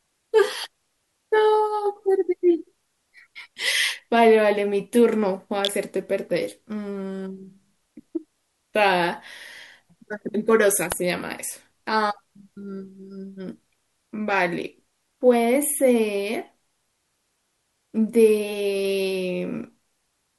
No, perdí. Vale, vale, mi turno. Voy a hacerte perder. Mm, ta- rencorosa se llama eso. Ah, mm, vale. Puede ser de,